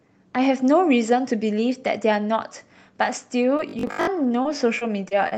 I have no reason to believe that they are not but still you can't know social media